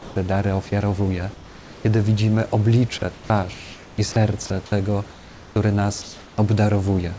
te dary ofiarowuje, kiedy widzimy oblicze, twarz i serce tego, który nas obdarowuje.